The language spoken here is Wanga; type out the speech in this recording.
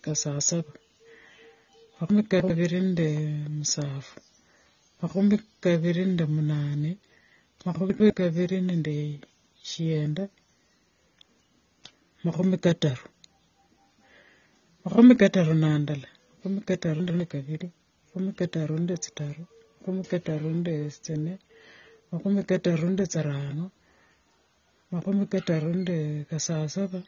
kasasava, mahumi kaviri nde msafu, mahumi kaviri nde mnane, mahumi kaviri nde shienda, mahumi kataru. Mahumi katari na ndala, mahumi kataru nde kaviri, mahumi kataru nde tsitaru, mahumi kataru nde tsine, mahumi kataru nde tsirano, mahumi kataru nde kasasava.